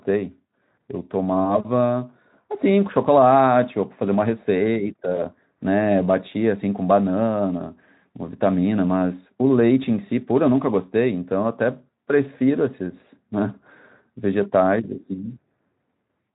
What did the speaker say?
gostei. Eu tomava, assim, com chocolate, ou pra fazer uma receita, né? Batia, assim, com banana, uma vitamina, mas o leite em si, puro, eu nunca gostei, então eu até prefiro esses, né, vegetais, assim.